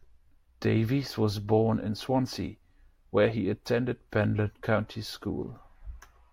Davies was born in Swansea, where he attended Penlan County School.